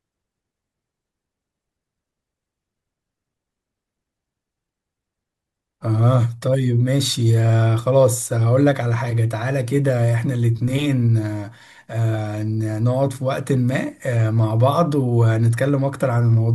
اه طيب ماشي آه خلاص هقول لك على حاجة تعالى كده احنا الاتنين آه آه، نقعد في وقت ما آه مع بعض ونتكلم اكتر عن الموضوع